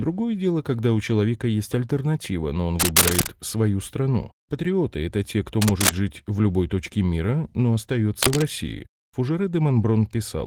Другое дело, когда у человека есть альтернатива, но он выбирает свою страну. Патриоты – это те, кто может жить в любой точке мира, но остается в России. Фужере де Монброн писал,